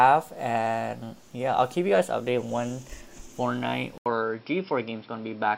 path. And yeah, I'll keep you guys updated when Fortnite or GeForce games gonna be back